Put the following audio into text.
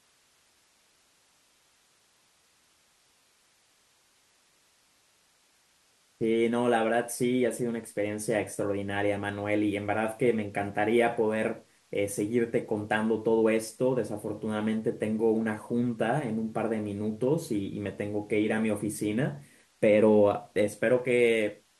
Sí, no, la verdad sí, ha sido una experiencia extraordinaria, Manuel, y en verdad que me encantaría poder eh, seguirte contando todo esto. Desafortunadamente tengo una junta en un par de minutos y, y me tengo que ir a mi oficina, pero espero que